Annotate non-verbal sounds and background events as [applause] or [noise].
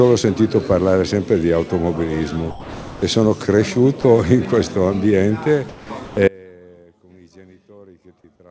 solo sentito parlare sempre di automobilismo e sono cresciuto [laughs] in questo ambiente